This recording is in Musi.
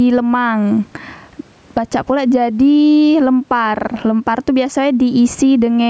e lemang pacak pule jadi e lempar lempar itu biasoe diisi